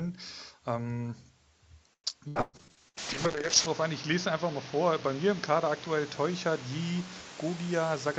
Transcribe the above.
Ähm, ja, Gehen wir da jetzt schon drauf ein. Ich lese einfach mal vor. Bei mir im Kader aktuell Teuchert, Yi, Gogia,